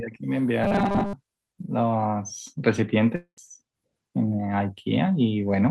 que me enviara los recipientes en eh, IKEA y bueno,